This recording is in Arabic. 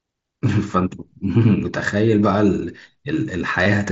فانت متخيل بقى ال... ال... الحياة هتبقى